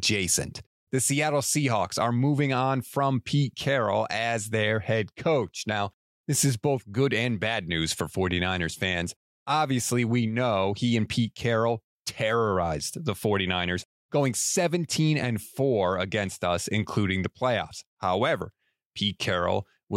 adjacent. The Seattle Seahawks are moving on from Pete Carroll as their head coach. Now, this is both good and bad news for 49ers fans. Obviously, we know he and Pete Carroll terrorized the 49ers, going 17 and 4 against us, including the playoffs. However, Pete Carroll